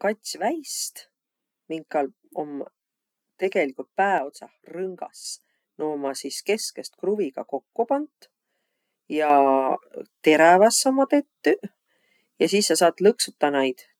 kats väist, minkal om tegeligult pääotsah rõngas. Nu ommaq sis keskest kruvigaq kokko pant ja teräväs ommaq tettüq. Ja sis sa saat lõksutaq naid